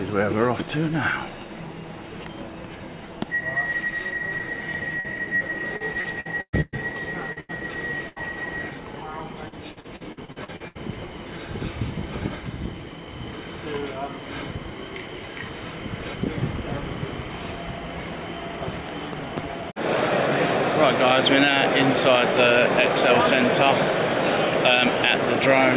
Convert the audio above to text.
is where we're off to now. Right guys, we're now inside the ExCeL Centre um, at the Drone